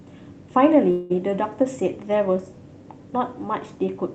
finally the doctors said there was not much they could